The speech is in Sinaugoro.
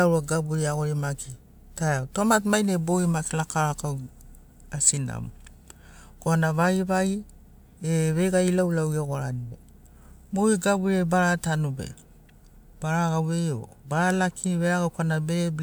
ura gaburi iagori maki tara toma mainai bogi lakaulakau asi namo korana vagivagi e veiga ilauilau egorani mogeri gaburiai bara tanu be bara gauvei o bara laki veregaukana na bere